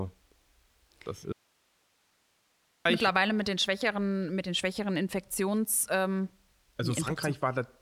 das wir jetzt mittlerweile mit den schwächeren, mit den schwächeren Infektions. Ähm, also Frankreich war da